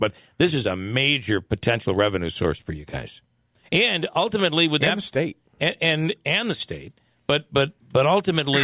but this is a major potential revenue source for you guys, and ultimately with and that, the state and, and and the state, but but but ultimately